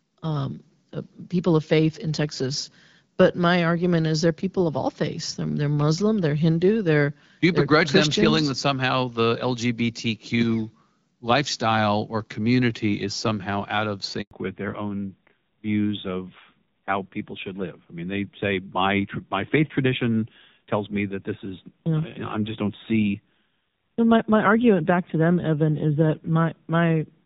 um, uh, people of faith in Texas. But my argument is they're people of all faiths. They're, they're Muslim, they're Hindu, they're. Do you they're begrudge Christians. them feeling that somehow the LGBTQ lifestyle or community is somehow out of sync with their own views of how people should live? I mean, they say my my faith tradition tells me that this is. Yeah. I, you know, i just don't see. You know, my my argument back to them, Evan, is that my my